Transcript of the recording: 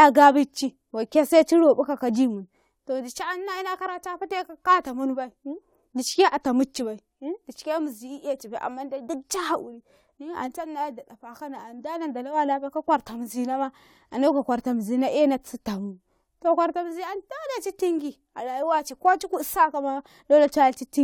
agabicci waike seci roƃuka kagi mu n to ɗici anna inakara ca fate ka kata munbai dicike a tamuncibai dici ke miziyi ecibai amman dai giɗ ca haquri an ca ina yadda ɗafakana an da nandala walabai ka kwarta mizinam, ano ka kwarta mizina enasi tamum, to kwarta mizi an dole ci tingi a rayuwaci ko ci kuɗ saka ma dole ci wali citingi